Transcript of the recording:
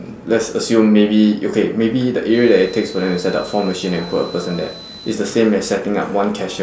let's assume maybe okay maybe the area that it takes for them to set up four machine and put a person there is the same as setting up one cashier